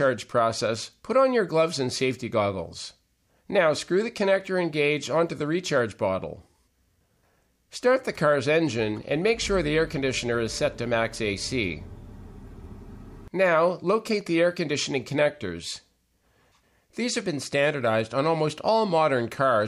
recharge process, put on your gloves and safety goggles. Now screw the connector and gauge onto the recharge bottle. Start the car's engine and make sure the air conditioner is set to max AC. Now, locate the air conditioning connectors. These have been standardized on almost all modern cars